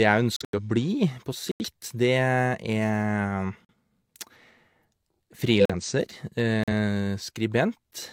jeg ønsker bli på sikt, det er frilanser, skribent.